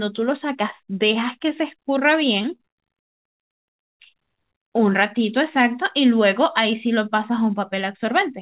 tú lo sacas, dejas que se escurra bien, un ratito exacto, y luego ahí sí lo pasas a un papel absorbente.